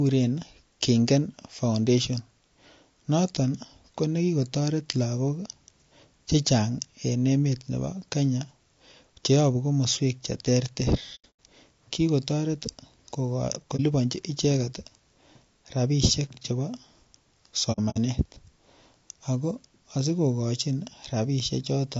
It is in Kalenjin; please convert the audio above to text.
kekuren kengen foundation noton ko nekikotoret lagok Che Chang en emet nebo Kenya Che yobu komoswek Che terter ki kotoret kolipanchi icheget rabisiek chebo somanet ago asi kogochin rabisiek choton